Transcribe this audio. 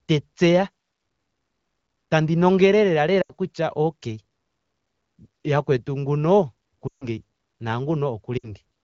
te tseya. tandi nongele lela lela kutya okay yakwetu nguno okuli ngeyi. naanguno okuli nge.